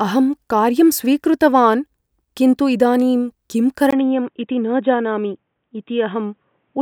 अहं कार्यं स्वीकृतवान् किन्तु इदानीं किं करणीयम् इति न जानामि इति अहं